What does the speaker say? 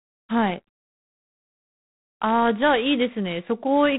はい。ああ、じゃあいいですね。そこ行